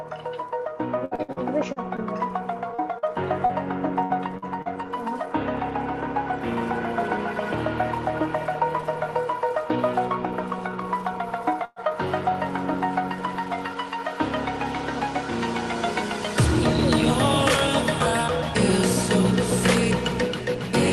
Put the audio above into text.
Oyunda 25 yaptım ya.